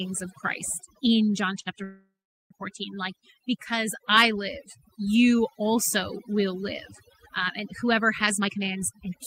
of Christ in John chapter 14, like, because I live, you also will live. Uh, and whoever has my commands and